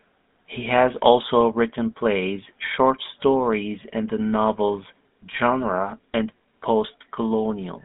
He has also written plays, short stories and the novels "Genre" and "Post-colonial".